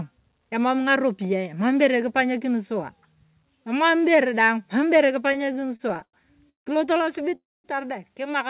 emam ng'aropiyei mam ibere kipanyakini suwa. emam bere daang mam bere kipanyakirie suwa kilot losibitar dai kimakar